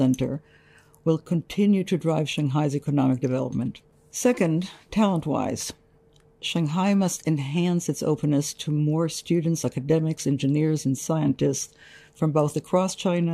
center, will continue to drive Shanghai's economic development. Second, talent wise, Shanghai must enhance its openness to more students, academics, engineers, and scientists from both across China